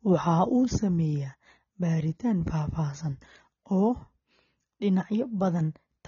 waxa uu sameeyaa baaritaan faahfaahsan oo dhinacyo badan